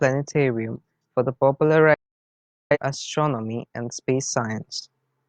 planetarium for the popularisation astronomy and space science.